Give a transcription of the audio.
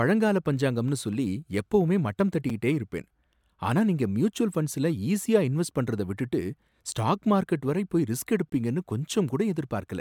பழங்கால பஞ்சாங்கம்னு சொல்லி எப்பவுமே மட்டம் தட்டிக்கிட்டே இருப்பேன், ஆனா நீங்க ம்யூச்சுவல் ஃபண்ட்ஸ்ல ஈசியா இன்வெஸ்ட் பண்றத விட்டுட்டு ஸ்டாக் மார்க்கெட் வரை போய் ரிஸ்க் எடுப்பீங்கன்னு கொஞ்சங்கூட எதிர்பார்க்கல